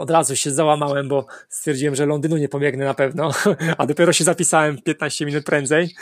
od razu się załamałem, bo stwierdziłem, że Londynu nie pobiegnę na pewno, a dopiero się zapisałem 15 minut prędzej,